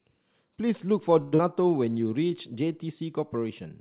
please look for Donato when you reach J T C Corporation